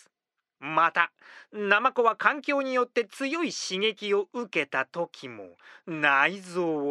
またナマコは環境によって強い刺激を受けた時も内臓